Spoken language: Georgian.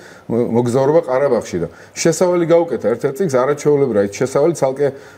მოგზაურობა ყარაბაღში და შესავალი გაუკეთა ერთ-ერთ წიგს არაჩეულებრივი აი შესავალი ცალკე